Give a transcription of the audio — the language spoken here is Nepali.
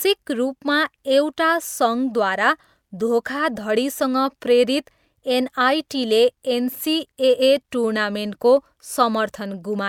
आंशिक रूपमा एउटा सङ्घद्वारा धोखाधडीसँग प्रेरित एनआइटीले एनसिएए टुर्नामेन्टको समर्थन